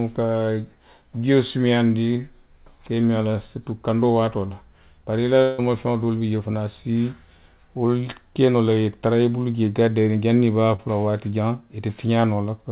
ka jio sumuyaandi. ka i miŋ a la siritu kandoo waatoo la. bari i la domorifeŋolu doolu bi jee wolu fanaŋ si, wolu ke noo le i ye tara i bulu jee garideriŋ fo janniŋ i be a fo la waati jaŋ, ite tiňaa noo la